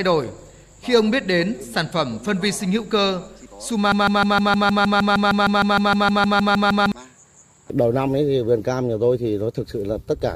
đổi khi ông biết đến sản phẩm phân vi sinh hữu cơ Suma đầu năm ấy thì vườn cam nhà tôi thì nó thực sự là tất cả